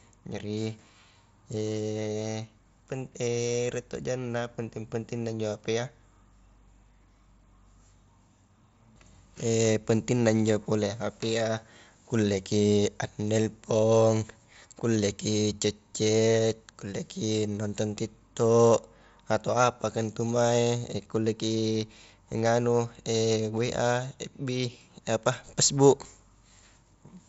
jari pen rie toja anunna penting-pentingna injo hp a, pentingna injo pole hp a, kulleki a nelfong, kulleki chat-chat, kulleki nonton tiktok atau apakah ntu mae, kulleki nganu wa, fb apa pesbuk,